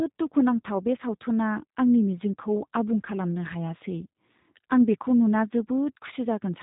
दुखु नांथाव बे सावथुना आंनि मिजिंखौ आबुं खालामनो हायासै। आं बेखौ नुना जोबोद खुसि जागोन